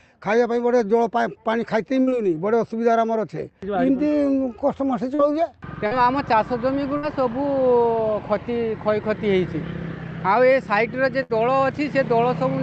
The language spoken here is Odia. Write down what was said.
ଖାଇବା ପାଇଁ ବଡ଼ ଜଳ ପାଣି ଖାଇତେ ମିଳୁନି ବଡ଼ ଅସୁବିଧାରେ ଆମର ଅଛେ ଏମିତି କଷ୍ଟମର୍ସେ ଚଳୁଛେ ତେଣୁ ଆମ ଚାଷ ଜମି ଗୁଡ଼ା ସବୁ କ୍ଷତି କ୍ଷୟକ୍ଷତି ହେଇଛି ଆଉ ଏ ସାଇଡ଼୍ର ଯେ ଦୋଳ ଅଛି ସେ ଦୋଳ ସବୁ